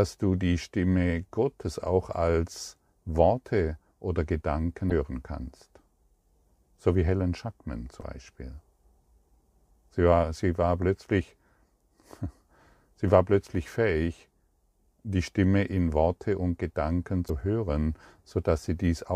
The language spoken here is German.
dass du die Stimme Gottes auch als Worte oder Gedanken hören kannst. So wie Helen Schackman zum Beispiel. Sie war, sie war plötzlich, sie war plötzlich fähig, die Stimme in Worte und Gedanken zu hören, so dass sie dies